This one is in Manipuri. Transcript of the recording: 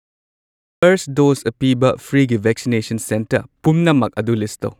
ꯀꯣꯕꯤꯁꯤꯜꯒꯤ ꯐꯔꯁ ꯗꯣꯁ ꯄꯤꯕ ꯐ꯭ꯔꯤꯒꯤ ꯚꯦꯛꯁꯤꯅꯦꯁꯟ ꯁꯦꯟꯇꯔ ꯄꯨꯝꯅꯃꯛ ꯑꯗꯨ ꯂꯤꯁ ꯇꯧ꯫